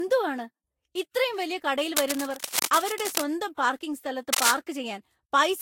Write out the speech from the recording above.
എന്തുവാണ്, ഇത്രയും വലിയ കടയിൽ വരുന്നവർ അവരുടെ സ്വന്തം പാർക്കിംഗ് സ്ഥലത്ത് പാർക്ക് ചെയ്യാൻ പൈസ